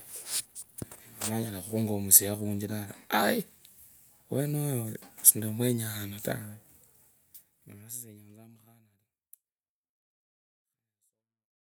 Anyala khumpe ndushira khuchira arari aiiii!!! Wenoyo sinamue ngaa yano taa alafu esie eyananya